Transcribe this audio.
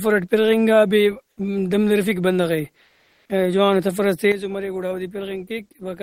تفر ئٹ پرغنگا بھی دم دریفک بندغے جوانو تفرس تیزو مرے گڑا اودے پرغنگ کیک بقایا